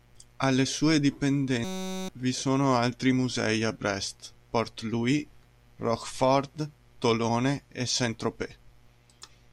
Alle sue dipendenze vi sono altri musei a Brest, Port-Louis, Rochefort, Tolone e Saint-Tropez.